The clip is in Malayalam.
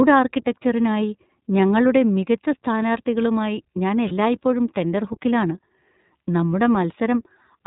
ആർക്കിടെക്ചറിനായി ഞങ്ങളുടെ മികച്ച സ്ഥാനാർത്ഥികളുമായി ഞാൻ എല്ലായ്പ്പോഴും ടെൻറർഹൂക്കിലാണ്. നമ്മുടെ മത്സരം